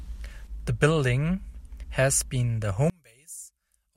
The building has been the home base